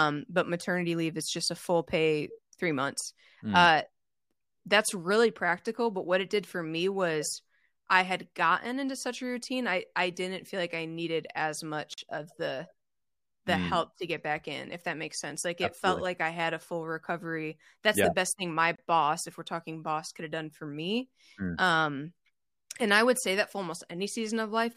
Um, but maternity leave is just a full pay three months. Mm. Uh, that's really practical. But what it did for me was. I had gotten into such a routine, I, I didn't feel like I needed as much of the the mm. help to get back in, if that makes sense. Like it Absolutely. felt like I had a full recovery. That's yeah. the best thing my boss, if we're talking boss, could have done for me. Mm. Um, and I would say that for almost any season of life,